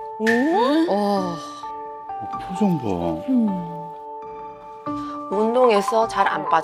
음? 어. 어. 표정 봐 음. 운동해서 잘 안